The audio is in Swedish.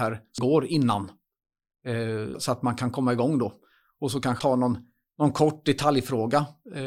här så går innan. Eh, så att man kan komma igång då. Och så kanske ta någon, någon kort detaljfråga